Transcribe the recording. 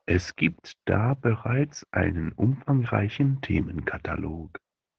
Es gibt da bereits einen umfangreichen Themenkatalog.